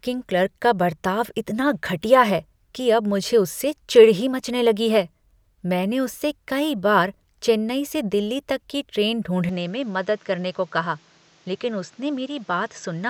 booking clerk का बर्ताव इतना घटिया है कि अब मुझे उससे चिढ़ ही मचने लगी है, मैंने उससे कई बार चेन्नई से दिल्ली तक की ट्रेन ढूंढने में मदद करने को कहा, लेकिन उसने मेरी बात सुनना